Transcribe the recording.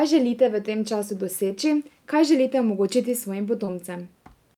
želite v tem času doseči, kaj želite omogočiti svojim potomcem?